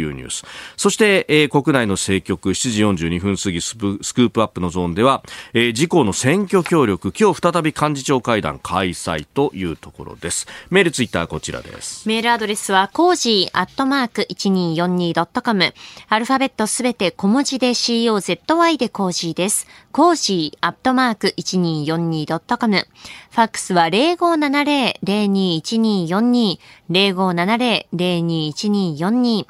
うニュース。そして、え国内の政局、7時42分過ぎスクープアップのゾーンでは、え自公の選挙協力、今日再び幹事長会談開催というところです。メールツイッターこちらです。メールアドレスはコージーアットマーク 1242.com。アルファベットすべて小文字で COZY でコージーです。コージーアットマーク 1242.com。ファックスは0570-021242、0570-021242、